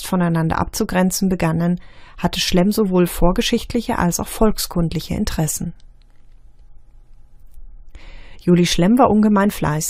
voneinander abzugrenzen begannen, hatte Schlemm sowohl vorgeschichtliche als auch volkskundliche Interessen. Juli Schlemm war ungemein fleißig.